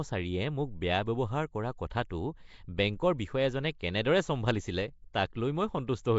কৰ্মচাৰীয়ে মোক বেয়া ব্যৱহাৰ কৰাৰ কথাটো বেংকৰ বিষয়াজনে কেনেদৰে চম্ভালিছিলে তাক লৈ মই সন্তুষ্ট